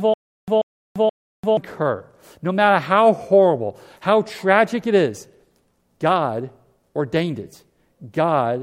incur, no matter how horrible, how tragic it is, God ordained it. God